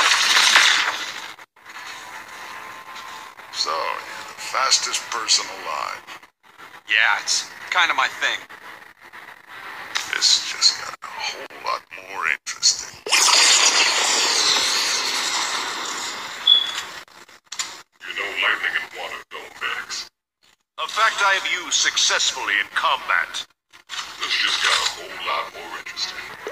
fastest person alive. Yeah, it's kind of my thing. This just got A fact I have used successfully in combat. This just got a whole lot more interesting.